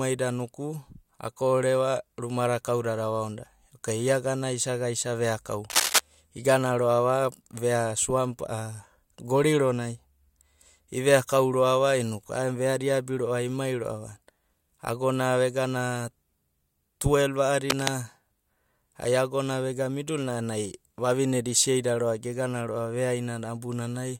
nai